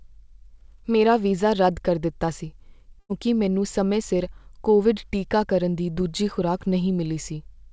ਮੇਰਾ ਵੀਜ਼ਾ ਰੱਦ ਕਰ ਦਿੱਤਾ ਸੀ ਕਿਉਂਕਿ ਮੈਨੂੰ ਸਮੇਂ ਸਿਰ ਕੋਵਿਡ ਟੀਕਾਕਰਨ ਦੀ ਦੂਜੀ ਖ਼ੁਰਾਕ ਨਹੀਂ ਮਿਲੀ ਸੀ।